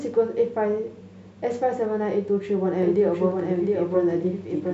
sequence is S five seven nine eight two three one M and date of birth twenty fifth April nineteen fifty two